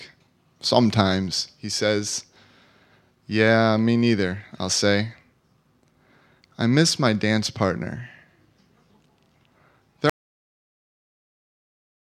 Sometimes, he says. Yeah, me neither, I'll say. I miss my dance partner. There